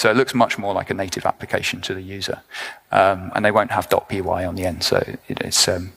So it looks much more like a native application to the user. Um, and they won't have .py on the end, so it's, um,